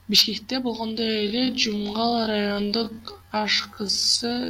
Бишкекте болгондой эле Жумгал райондук АШКсы